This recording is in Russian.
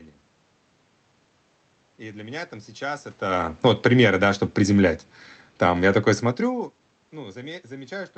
И для меня там сейчас это, ну, вот примеры, да, чтобы приземлять. Там я такой смотрю, ну, заме замечаю, что